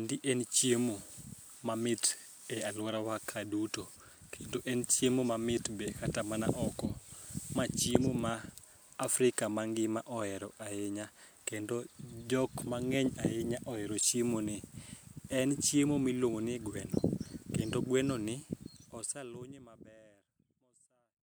endi en chiemo mamit ahinya e aluora wa ka duto kendo en chiemo mamit be kata mana oko ma chiemo ma africa mangima ohero ahinya kendo jok mang'eny ahinya ohero chiemo ni ,en chiemo miluongo ni gweno kendo gweno ni oseluonye maber mosa